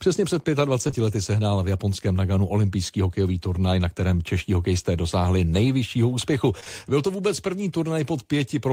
Přesně před 25 lety hnal v japonském Naganu olympijský hokejový turnaj, na kterém čeští hokejisté dosáhli nejvyššího úspěchu. Byl to vůbec první turnaj pod pěti